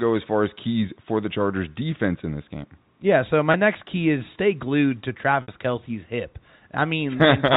go as far as keys for the Chargers defense in this game? Yeah, so my next key is stay glued to Travis Kelce's hip. I mean, the entire